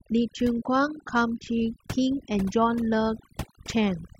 Lee Chin Koon Kum Chee Kin and John Le Cain